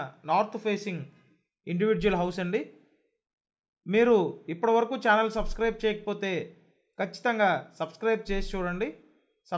north facing individual house అండి మీరు ఇప్పటివరకు ఛానల్ సబ్స్క్రైబ్ చేయకపోతే ఖచ్చితంగా సబ్స్క్రైబ్ చేసి చూడండి